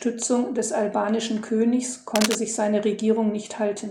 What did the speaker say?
Unterstützung des albanischen Königs konnte sich seine Regierung nicht halten.